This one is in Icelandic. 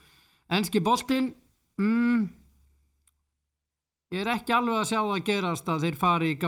og ennski boltinn mm, ég er ekki alveg að sjá að gerast að þeir fari í